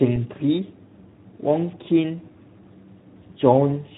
Cheng Kee Wong Keen Bjorn